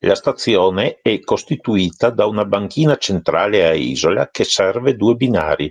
La stazione è costituita da una banchina centrale a isola che serve due binari.